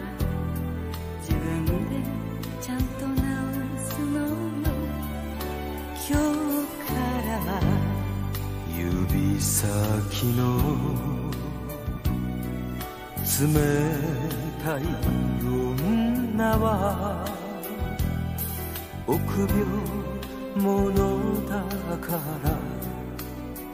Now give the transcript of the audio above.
自分でちゃんと直すのよ今日からは指先の爪たい女は臆病者だから